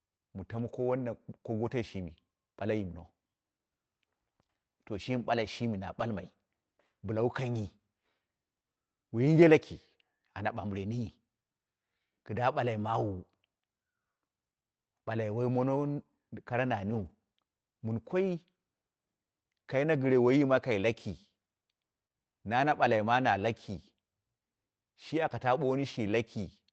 mu tamu ko wannan ko gotoi shimi, ɓale yimna. To shimi ɓalai shimi na ɓalmai bɨla wu kanghi wu yinge laki ana ɓambɨrenyi, kidu ɓalai mawu, ɓalai woi monou kara namiu mɨn kori, kaina gɨre waima ka laki, na na balkima na laki shi akata boni shi laki.